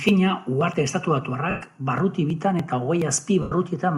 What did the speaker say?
Birjina Uharte Estatubatuarrak barruti bitan eta hogei azpi-barrutietan